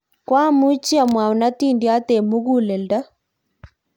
koamuchi amwou atindiot eng' muguleldo